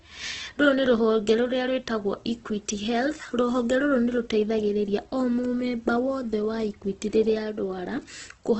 rũrũ nĩ rũhonge rũrĩa rwĩtagwo Equity Health, rũhonge rũrũ nĩ rũteithagĩrĩria o mũmemba wothe wa Equity rĩrĩa arwara